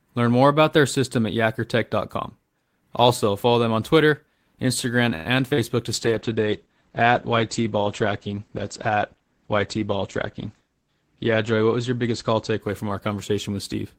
Learn more about their system at yakkertech.com. Also, follow them on Twitter, Instagram, and Facebook to stay up to date at YT Ball Tracking. That's at YT Ball Tracking. Yeah, Joy, what was your biggest call takeaway from our conversation with Steve?